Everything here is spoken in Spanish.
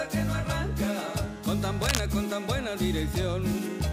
que no arranca? Con tan buena, con tan buena dirección